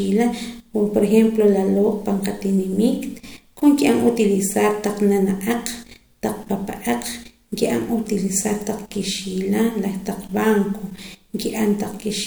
qaxiila como por ejemplo laloo' pann qatinimiit ko nki'an utilizar taq nana'aq taq papa'aq nki'an utilizar taq kixiiila reh taq banco nki'an taq